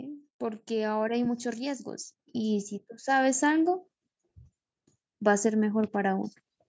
porque ahora hay muchos riesgos y si tú sabes algo, va a ser mejor para uno.